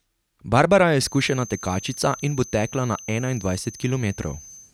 Barbara je izkušena tekačica in bo tekla na enaindvajset kilometrov.